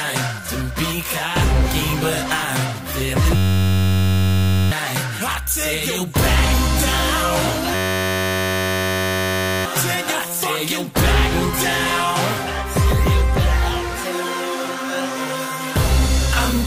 type to be cocky, but I'm feeling tonight. I tear you back down. I tear you back down.